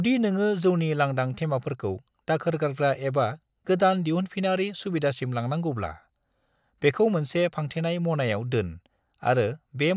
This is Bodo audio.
जुदि नोङो जौनि लांदां थेमाफोरखौ दाखोर गारग्रा एबा गोदान दिहुनफिनारि सुबिदासिम लांनांगौब्ला, बेखौ मोनसे फांथेनाय मनायाव दोन आरो बे